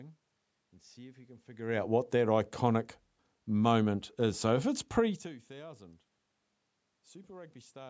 and see if you can figure out what that iconic moment is. So if it's pre 2000, Super Rugby started